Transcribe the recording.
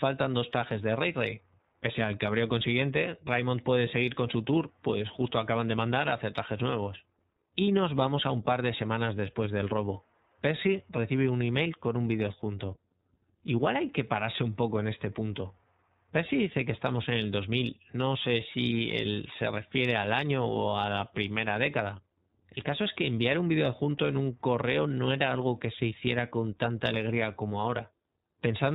faltan dos trajes de Ray Ray, Pese al cabreo consiguiente, Raymond puede seguir con su tour, pues justo acaban de mandar a hacer trajes nuevos. Y nos vamos a un par de semanas después del robo. Percy recibe un email con un video adjunto. Igual hay que pararse un poco en este punto. Percy dice que estamos en el 2000, no sé si él se refiere al año o a la primera década. El caso es que enviar un video adjunto en un correo no era algo que se hiciera con tanta alegría como ahora. Pensando